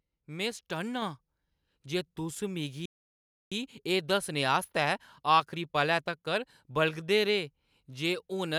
में सटन्न आं जे तुस मिगी एह् दस्सने आस्तै आखरी पलै तक्कर बलगदे रेह् जे हुनर